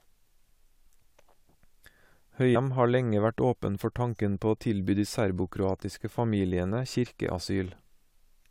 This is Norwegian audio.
Høyem har lenge vært åpen for tanken på å tilby de serbokroatiske familiene kirkeasyl.